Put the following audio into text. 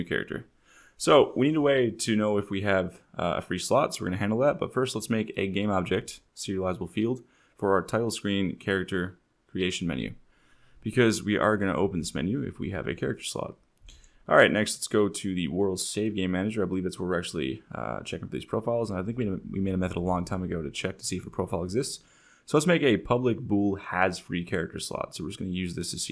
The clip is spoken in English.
character. So we need a way to know if we have uh, a free slot, so we're going to handle that. But first, let's make a game object serializable field for our title screen character creation menu because we are going to open this menu if we have a character slot. All right, next let's go to the World Save Game Manager. I believe that's where we're actually uh, checking for these profiles, and I think we, we made a method a long time ago to check to see if a profile exists. So let's make a public bool has free character slot. So we're just going to use this to see